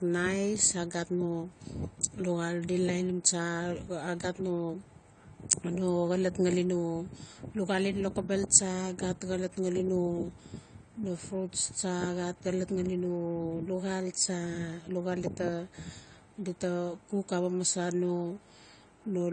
nais a gat no luxaal di laini tsa a gat no no xolot ngali no luxaal en lokobel tsa a gat no no fruits tsa xolof ngali no luxaal tsa luxal ina di ta di ta kuk a mosa no no